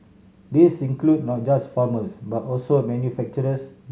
this includes not just farmers but also manufacturers